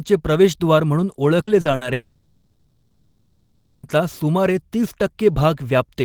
प्रवेशद्वार म्हणून ओळखले जाणारे कोल्लमचा सुमारे तीस टक्के भाग व्यापते.